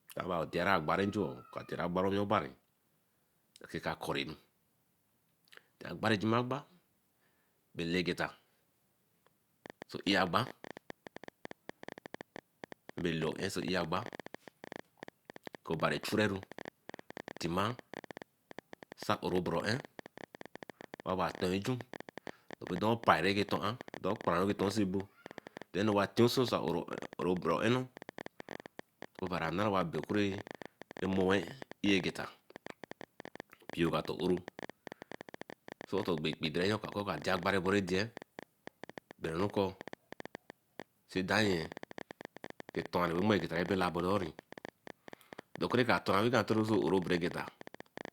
de ba dey ogbarinjo kaā dei oba owre obari ke ka curne ba banjimagba balegeta see egba ba lo sojuragba ko obari Chureyu jima sobo berene aba tenju bere beren oparenwu re ton sebo than owa trenso Berenneru nanu obari wa nah we owa ben okereah e mah egeta, mpioyo ka ton oro tema ko owo gbo ekpi oka dey ogba re kere dey bereko sidene retonru reberekuterure rekukatun regetta se regeta